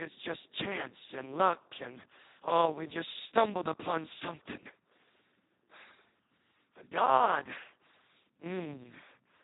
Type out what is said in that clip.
is just chance and luck and oh, we just stumbled upon something. But God, mm,